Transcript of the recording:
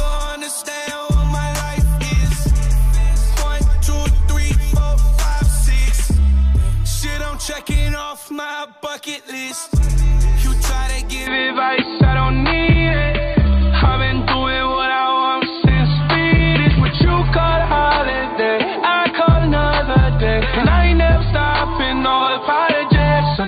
Checking off my bucket list. You try to give advice, I don't need it. I've been doing what I want since fetus. What you call holiday, I call another day. And I ain't never stopping, no apologies.